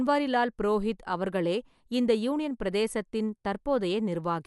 பன்வாரிலால் புரோஹித் அவர்களே இந்த யூனியன் பிரதேசத்தின் தற்போதைய நிர்வாகி.